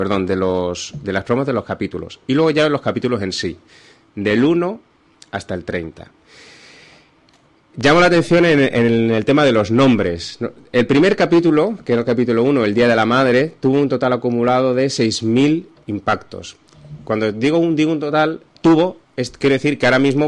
perdón, de, los, de las promos de los capítulos. Y luego ya los capítulos en sí, del 1 hasta el 30. Llamo la atención en, el tema de los nombres. El primer capítulo, que era el capítulo 1, el Día de la Madre, tuvo un total acumulado de 6.000 impactos. Cuando digo un, digo un total, tuvo, es, quiere decir que ahora mismo